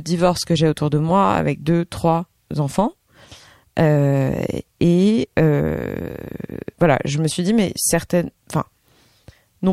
divorces que j'ai autour de moi avec deux, trois enfants. et voilà, je me suis dit, mais certaines. Enfin, non